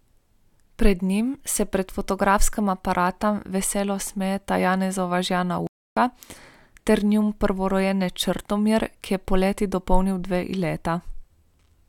Pred njim se pred fotografskim aparatom veselo smejita Janezova žena Urška ter njun prvorojenec Črtomir, ki je poleti dopolnil dve leti.